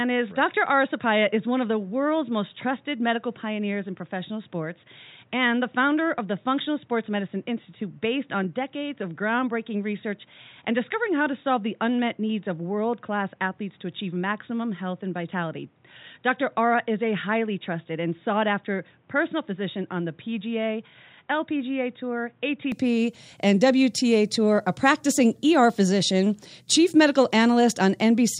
is. Right. Dr. Ara Suppiah is one of the world's most trusted medical pioneers in professional sports and the founder of the Functional Sports Medicine Institute, based on decades of groundbreaking research and discovering how to solve the unmet needs of world class athletes to achieve maximum health and vitality. Dr. Ara is a highly trusted and sought after personal physician on the PGA LPGA Tour, ATP, and WTA Tour, a practicing ER physician, chief medical analyst on NBC